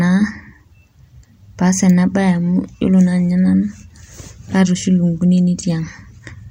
naa pee aas ena bae amu yiolo naa ninye nanu kaata oshi lukunkuni tiang